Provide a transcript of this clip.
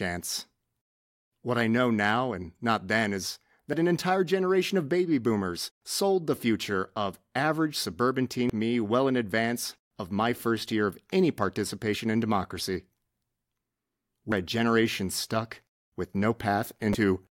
chance. What I know now, and not then, is that an entire generation of baby boomers sold the future of average suburban teens me well in advance of my first year of any participation in democracy. We a generation stuck with no path into